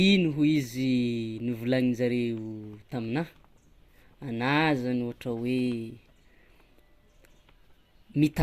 ino hoy izy novolanjareo taminah, ana zany ohatra hoe